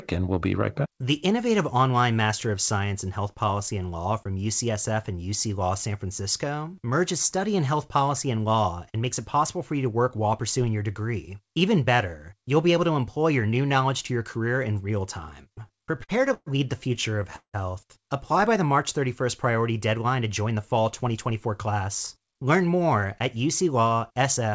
and we'll be right back. The innovative online Master of Science in Health Policy and Law from UCSF and UC Law San Francisco merges study in health policy and law and makes it possible for you to work while pursuing your degree. Even better, you'll be able to employ your new knowledge to your career in real time. Prepare to lead the future of health. Apply by the March 31st priority deadline to join the fall 2024 class. Learn more at uclawsf.edu